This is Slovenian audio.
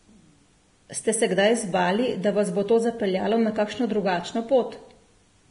Ste se kdaj zbali, da vas bo to zapeljalo na kakšno drugačno pot?